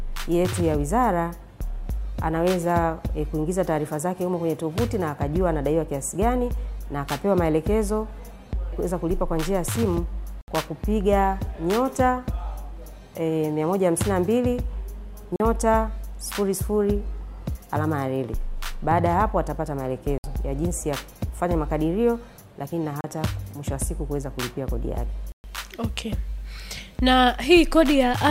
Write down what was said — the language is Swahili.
yetu ya wizara anaweza e, kuingiza taarifa zake humo kwenye tovuti na akajua anadaiwa kiasi gani na akapewa maelekezo kuweza kulipa kwa njia ya simu kwa kupiga nyota e, eh, 152 nyota 00 alama ya reli. Baada ya hapo atapata maelekezo ya jinsi ya kufanya makadirio, lakini na hata mwisho wa siku kuweza kulipia kodi yake. Okay. Na hii kodi ya